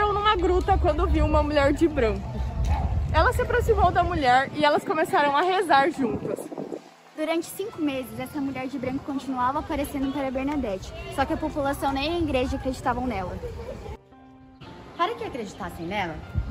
uma gruta quando viu uma mulher de branco. Ela se aproximou da mulher e elas começaram a rezar juntas. Durante cinco meses, essa mulher de branco continuava aparecendo para Bernadette, só que a população nem a igreja acreditavam nela. Para que acreditassem nela,